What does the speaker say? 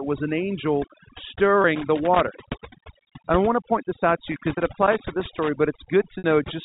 it was an angel stirring the water. I don't want to point this out to you because it applies to this story, but it's good to know just